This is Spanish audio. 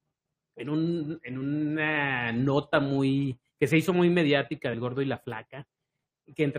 en, un, en una nota muy, que se hizo muy mediática del gordo y la flaca, que